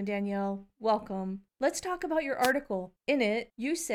and Danielle. Welcome. Let's talk about your article. In it, you